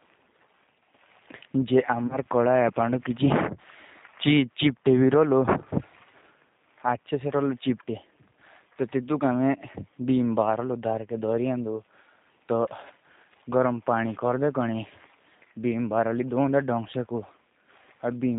अगर हमारी कढ़ाई में कूछ लगा हुआ हो। तो हम उसे बेम्बर से ढंग से धो देंगे। और अगर बेम से नहीं गया वो तो फिर हमारे घर चार होता है उससे